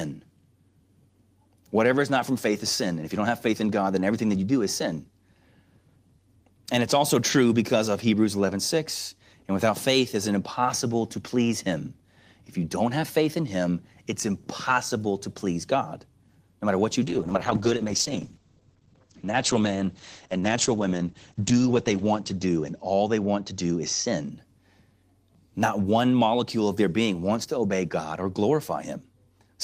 Whatever is not from faith is sin. And if you don't have faith in God, then everything that you do is sin. And it's also true because of Hebrews 11, 6. And without faith, it's impossible to please Him. If you don't have faith in Him, it's impossible to please God, no matter what you do, no matter how good it may seem. Natural men and natural women do what they want to do, and all they want to do is sin. Not one molecule of their being wants to obey God or glorify Him.